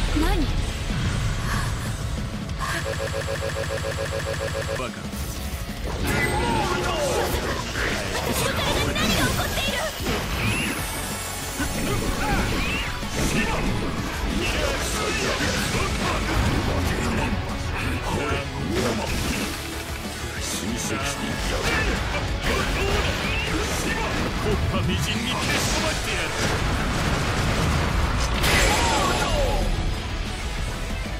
弱かった国家微塵に消し飛ましてやる